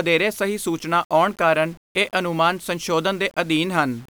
ਵਧੇਰੇ ਸਹੀ ਸੂਚਨਾ ਆਉਣ ਕਾਰਨ ਇਹ ਅਨੁਮਾਨ ਸੰਸ਼ੋਧਨ ਦੇ ਅਧੀਨ ਹਨ।